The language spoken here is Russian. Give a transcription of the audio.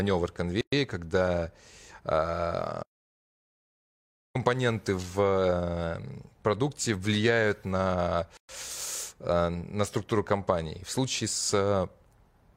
маневр конвея, когда, а, компоненты в э, продукте влияют на, э, на структуру компании. В случае с э,